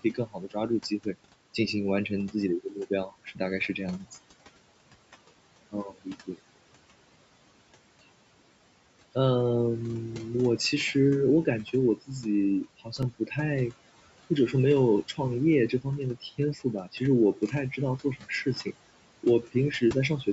可以更好的抓住机会，进行完成自己的一个目标，是大概是这样子。哦，理解。嗯，我其实我感觉我自己好像不太，或者说没有创业这方面的天赋吧。其实我不太知道做什么事情。我平时在上学